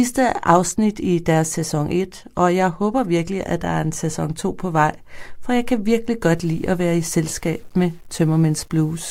sidste afsnit i deres sæson 1, og jeg håber virkelig, at der er en sæson 2 på vej, for jeg kan virkelig godt lide at være i selskab med Tømmermænds Blues.